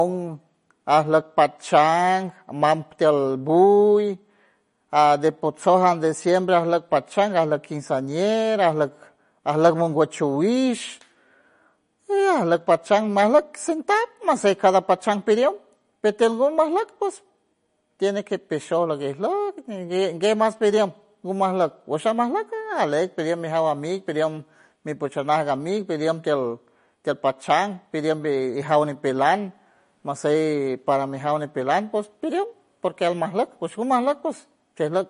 amon ajlack pachan mam tiel buy adepotchoj an diciembre ajlock pachan ajlock quinceañera, ajlock ajlock monguchu wish y ajlock pachan majlack sentad mashey cada pachan pidiem, petel ngu majlock ps tiene que pishoj laguejleck gue mas pidiem nguma ajlock wusha majlock ajlegr pidiem mi jaw amig pidiem mi pochojnaj kej pidiem tiel tiel pachan pidiem bi ijaw ñipelan mashey para mijaw ñipelan ps pidiem porque almajlock ps ngu majlock ps chijlock